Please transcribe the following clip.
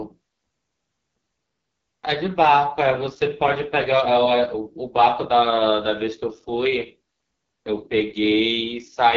É de barco, é, você pode pegar é, o, é, o barco da, da vez que eu fui, eu peguei e saí